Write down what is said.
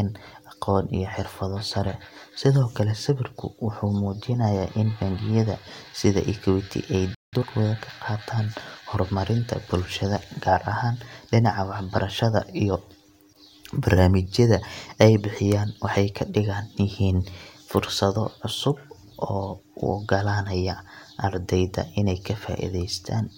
aqoon iyo xirfado sare. Sidoo kale, sawirku wuxuu muujinayaa in bangiyada sida Equity ay doorkooda ka qaataan horumarinta bulshada, gaar ahaan dhinaca waxbarashada. Barnaamijyada ay bixiyaan waxay ka dhigan yihiin fursado cusub oo u oggolaanaya ardayda inay ka faa’iideystaan